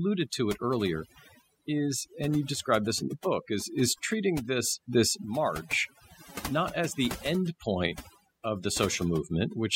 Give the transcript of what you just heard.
alluded to it earlier, is and you describe this in the book is is treating this this march not as the end point of the social movement, which